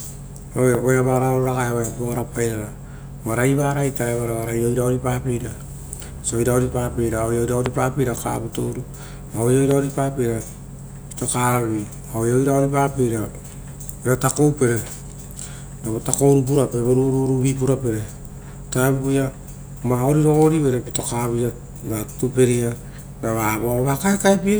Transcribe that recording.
uva pogara pairara voreoaro raga ita eva oire voia vararo raga ita evara, uva raivara ita evara oaraia oira oripai aueia oira oripa peira pitokaravi, aueia oira oripapeira aue oira ta kou paro, vo takuro purape, vo ruru korovi puraoro, uvutarovuia va orirogori vere pitokaraviia ra voava va kaekaepierivo